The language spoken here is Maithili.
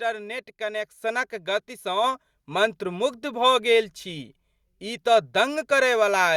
इन्टरनेट कनेक्शनक गतिसँ मन्त्रमुग्ध भऽ गेल छी। ई तँ दङ्ग करैवला